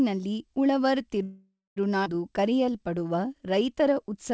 ತಮಿಳಿನಲ್ಲಿ ಉಳವರ್‌ ತಿರುನಾಳ್‌ ಎಂದು ಕರೆಯಲ್ಪಡುವ ರೈತರ